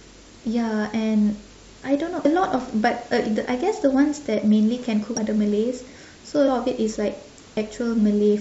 ya and I don't know a lot of but uh I guess the ones that mainly can cook are the malays so a lot of it is like actual malay